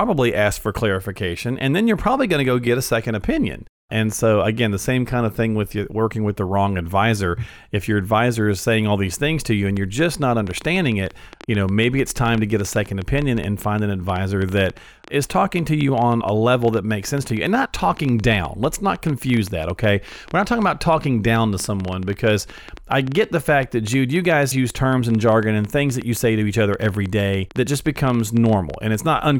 probably ask for clarification. And then you're probably going to go get a second opinion. And so again, the same kind of thing with you working with the wrong advisor. If your advisor is saying all these things to you and you're just not understanding it, you know, maybe it's time to get a second opinion and find an advisor that is talking to you on a level that makes sense to you and not talking down. Let's not confuse that, okay? We're not talking about talking down to someone because I get the fact that, Jude, you guys use terms and jargon and things that you say to each other every day that just becomes normal. And it's not